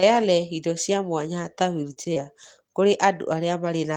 Kũheana indo cia mwanya ta wheelchair kũri andũ arĩa marĩ na